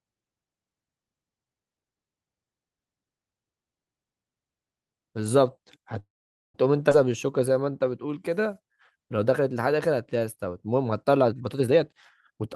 بالظبط هتقوم أنت غزها بالشوكة زي ما أنت بتقول كده لو دخلت لحد آخر هتلاقيها استوت المهم هتطلع البطاطس ديت